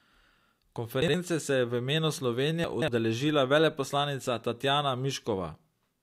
Konference se je v imenu Slovenije udeležila veleposlanica Tatjana Miškova.